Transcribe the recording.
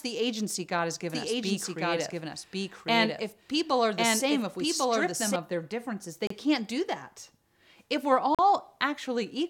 the agency God has given us be creative. And if people are the same, if we strip them of their differences, they can't do that. If we're all actually